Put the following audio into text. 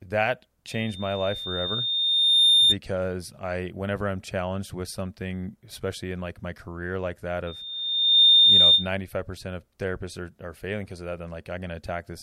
that changed my life forever because I whenever I'm challenged with something, especially in like my career like that of you know, if 95% of therapists are, are failing because of that, then like I'm going to attack this